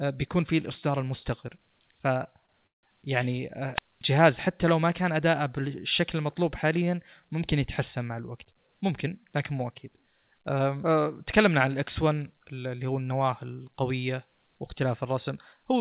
آه، بيكون فيه الاصدار المستقر ف يعني آه، الجهاز حتى لو ما كان اداءه بالشكل المطلوب حاليا ممكن يتحسن مع الوقت ممكن لكن مو اكيد آه، تكلمنا عن الاكس 1 اللي هو النواه القويه واختلاف الرسم هو